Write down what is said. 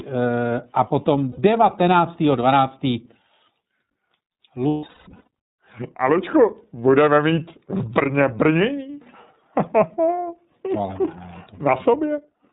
Eh, a potom 19.12. Lucerna. A Lučku, budeme mít v Brně brnění? ale ne. To ne. Na sobě?